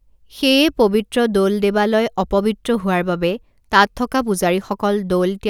সেয়ে পবিত্ৰ দৌল দেৱালয় অপবিত্ৰ হোৱাৰ বাবে তাত থকা পূজাৰীসকল দৌল